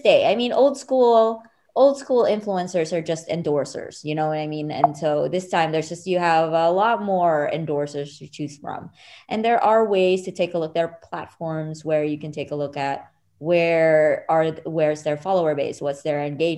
stay. I mean, old school old school influencers are just endorsers, you know what I mean? And so this time there's just you have a lot more endorsers to choose from. And there are ways to take a look there are platforms where you can take a look at where are where's their follower base, what's their